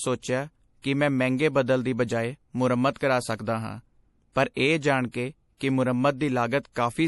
ਸੋਚਿਆ ਕਿ ਮੈਂ ਮਹਿੰਗੇ ਬਦਲ ਦੀ ਬਜਾਏ ਮੁਰੰਮਤ ਕਰਾ ਸਕਦਾ ਹਾਂ, ਪਰ ਇਹ ਜਾਣ ਕੇ ਕਿ ਮੁਰੰਮਤ ਦੀ ਲਾਗਤ ਕਾਫ਼ੀ